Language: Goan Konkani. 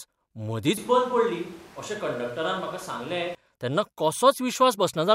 मदींच बंद पडली अशें कंडक्टरान म्हाका सांगलें तेन्ना कसोच विश्वास बसलो